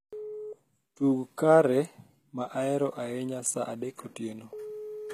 tug kare ma ahero ahinya saa adek otieno